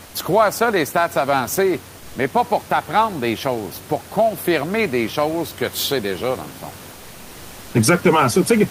tu crois à ça, les stats avancées, mais pas pour t'apprendre des choses, pour confirmer des choses que tu sais déjà, dans le fond. Exactement ça. Tu